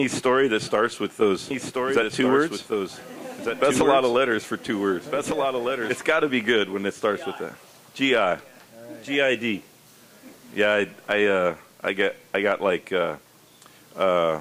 story that starts with those, is that two words? That's a lot of letters for two words. It's got to be good when it starts with that. GI. GID. Yeah, I, I, uh, I, got, I got like uh, uh,